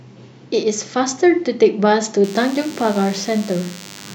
IT IS faster to Take Bus to Tanjong Pagar Centre